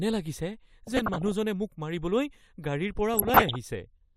এনে লাগিছে যেন মানুহজনে মোক মাৰিবলৈ গাড়ীৰ পৰা ওলাই আহিছে